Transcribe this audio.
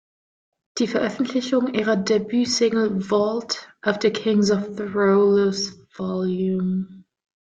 Die Veröffentlichung ihrer Debüt-Single „Vault“ auf der "Kingz Of The Rollers Vol.